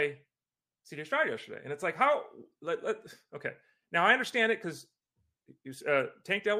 CJ Stroud yesterday. And it's like, how? Let, let, okay. Now I understand it because uh, Tank Dell